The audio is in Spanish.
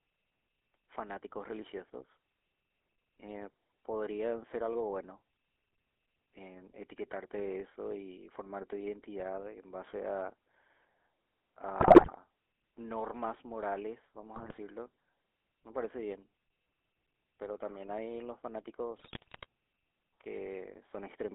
fanáticos religiosos eh, podrían ser algo bueno en etiquetarte de eso y formar tu identidad en base a, a normas morales, vamos a decirlo, me parece bien. Pero también hay los fanáticos que son